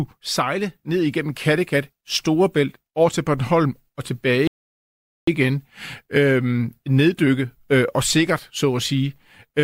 sejle ned igennem Kattegat, Storebælt, over til Bornholm og tilbage igen, øh, neddykke øh, og sikkert, så at sige.